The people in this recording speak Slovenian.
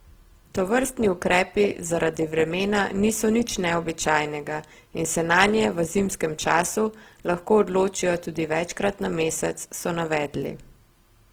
Tovrstni ukrepi zaradi vremena niso nič neobičajnega in se zanje v zimskem času lahko odločijo tudi večkrat na mesec, so navedli.